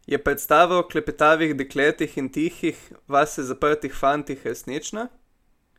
Je predstava o klepetavih dekletih in tihih, vase zaprtih fantih resnična?